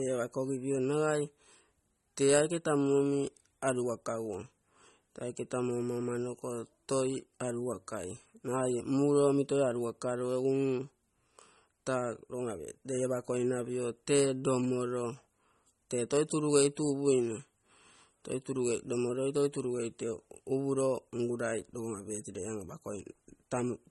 Delakogigi nwai, tia kita mimi aliwakau, tia kita mimi mama nko twai ali wakai, nai muo mwito aliwa kalo yammu, ta onabhe dea wakoina byetee domoro, tototuluweitu ubwene, totuluwe domoro totuluweitu obhulo nibhulai domohabeche demoabakoi,